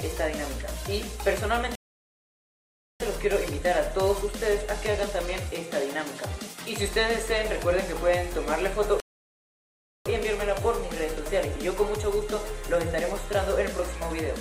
esta dinámica. Y personalmente los quiero invitar a todos ustedes a que hagan también esta dinámica. Y si ustedes deseen, recuerden que pueden tomarle foto y enviármela por mis redes sociales. Y yo con mucho gusto los estaré mostrando en el próximo video.